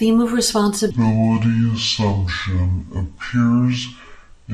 theme of responsibility assumption appears